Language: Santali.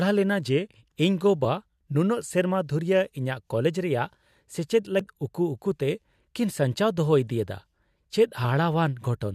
ᱞᱮᱱᱟ ᱡᱮ ᱤᱧ ᱜᱚᱼᱵᱟᱵᱟ ᱱᱩᱱᱟᱹᱜ ᱥᱮᱨᱢᱟ ᱫᱷᱩᱨᱤᱭᱟᱹ ᱤᱧᱟᱜ ᱠᱚᱞᱮᱡ ᱨᱮᱭᱟᱜ ᱥᱮᱪᱮᱫ ᱞᱟᱹᱜᱤᱫ ᱩᱠᱩ ᱩᱠᱩᱛᱮ ᱠᱤᱱ ᱥᱟᱧᱪᱟᱣ ᱫᱚᱦᱚ ᱤᱫᱤᱭᱮᱫᱟ ᱾ ᱪᱮᱫ ᱦᱟᱦᱟᱲᱟᱣᱟᱱ ᱜᱷᱚᱴᱚᱱ